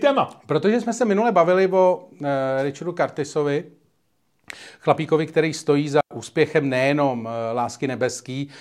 téma. Protože jsme se minule bavili o uh, Richardu Curtisovi, chlapíkovi, který stojí za úspěchem nejenom uh, Lásky nebeský,